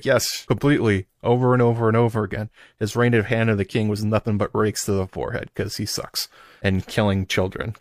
Yes, completely. Over and over and over again. His reign of hand of the king was nothing but rakes to the forehead because he sucks and killing children